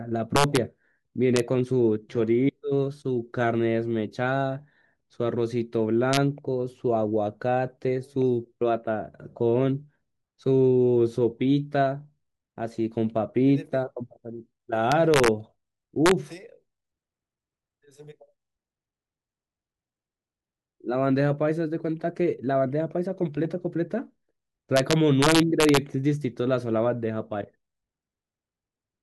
la propia. Viene con su chorizo, su carne desmechada, su arrocito blanco, su aguacate, su patacón, su sopita, así con papita, con papita. Claro, uff. La bandeja paisa, haz de cuenta que la bandeja paisa completa, completa, trae como nueve ingredientes distintos la sola bandeja paisa.